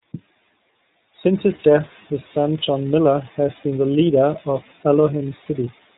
Since his death, his son John Millar has been the leader of Elohim City.